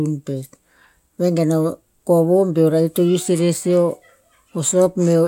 pet. Vegen o kovo beor ra'ih to ius irer si o, o sop meo